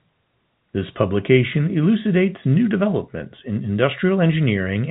This publication elucidates new developments in industrial engineering